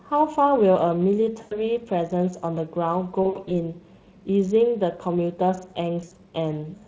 how far will a military presence on the ground go in easing the commuter's angst and